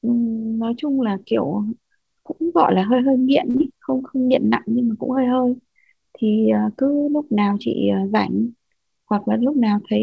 ừ, nói chung là kiểu cũng gọi là hơi hơi nghiện ý không không nghiện nặng nhưng mà cũng hơi hơi thì à, cứ lúc nào chị à, rảnh hoặc là lúc nào thấy